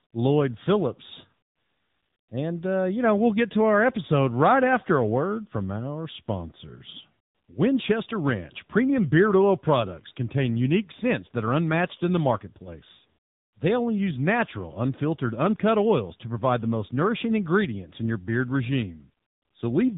Lloyd Phillips. And, uh, you know, we'll get to our episode right after a word from our sponsors. Winchester Ranch premium beard oil products contain unique scents that are unmatched in the marketplace. They only use natural, unfiltered, uncut oils to provide the most nourishing ingredients in your beard regime. So leave